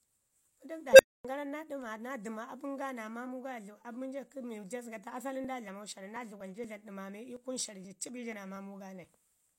Dək ɗa garan naa ɗəma naa dəma abən ga naa maamu ga abən ji kə mi jo zəga tu asali nda dlamau shar naa dləgman ja dlan ɗəmaame ii kunu shar ja ci bii ja naa maamu gaanai